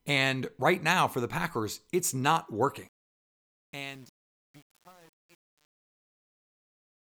And right now for the Packers, it's not working. And because it's not working, they need to make